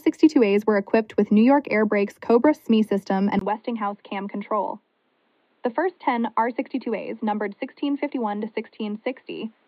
R62As were equipped with New York Air Brake's Cobra SME system and Westinghouse CAM control. The first 10 R-62As, numbered 1651 to 1660,